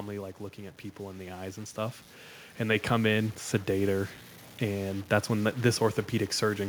like looking at people in the eyes and stuff. And they come in, sedate her. And that's when this orthopedic surgeon